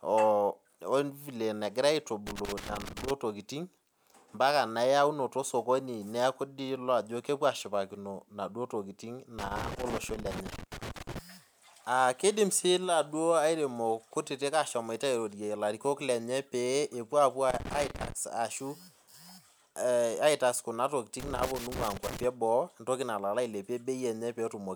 mbaka na eyaunoto osokoni neaku idol ajo kepuo ashipakino naduo tokitin naa olosho lenye aa kidim si laduo aremok kutitik airorie larikok lenye pepuo aitax ashu ataas kuna tokitin naingu nkwapi eboo petumoki bei